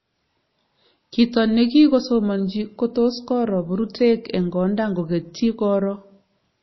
chito negigosomanji kotus koro puruteg eng konda ngogetji koro